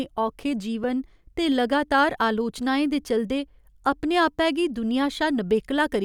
औखे जीवन ते लगातार आलोचनाएं दे चलदे अपने आपै गी दुनिया शा नबेकला